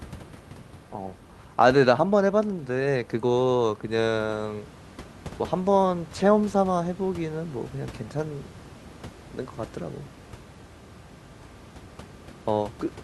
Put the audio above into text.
어. 아, 근데 나 한 번 해봤는데 그거 그냥 뭐 한 번 체험 삼아 해보기는 뭐 그냥 괜찮은 것 같더라고. 어, 그,